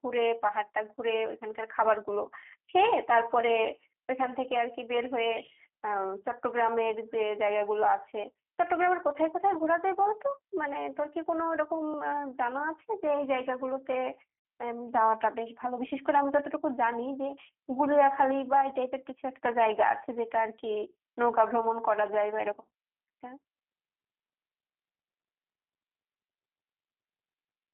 ঘুরে পাহাড়টা ঘুরে ওইখানকার খাবারগুলো খেয়ে তারপরে ওইখান থেকে আর কি বের হয়ে আহ চট্টগ্রামের যে জায়গাগুলো আছে চট্টগ্রামের কোথায় কোথায় ঘোরা যায় বলতো মানে তোর কি কোনো এরকম আহ, জানা আছে যে এই জায়গাগুলোতে আম, যাওয়াটা বেশ ভালো বিশেষ করে আমি যতটুকু জানি গুলিয়াখালী বা এই টাইপের কিছু একটা জায়গা আছে যেটা আর কি নৌকা ভ্রমণ করা যায় বা এরকম একটা